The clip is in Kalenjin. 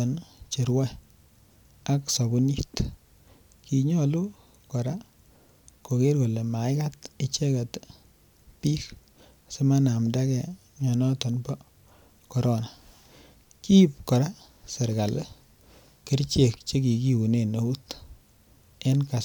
Che rwoe ak sabunit ki nyolu kora koger kole maigat icheget bik asimainamda ge mianaton bo korona kiib kora serkali kerichek Che kikiunen eut en